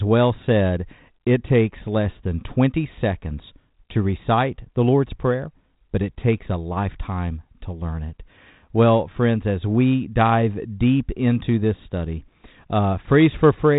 well said it takes less than 20 seconds to recite the Lord's Prayer, but it takes a lifetime to learn it. Well, friends, as we dive deep into this study, uh, phrase for